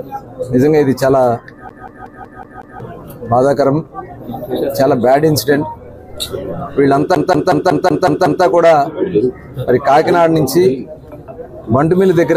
నిజంగా ఇది చాలా బాధాకరం చాలా బ్యాడ్ ఇన్సిడెంట్ వీళ్ళంతా కూడా మరి కాకినాడ నుంచి బంటుమిల్లి దగ్గర